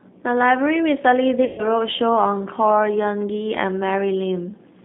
the library recently did roadshow on Khor Ean Ghee and Mary Lim